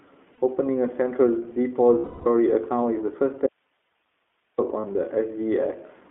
opening a Central Depository account is the first step stock on the S G X